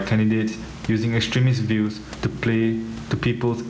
candidates using extremist views to play to people's